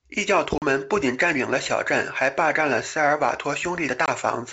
异教徒们不仅占领了小镇还霸占了塞尔瓦托兄弟的大房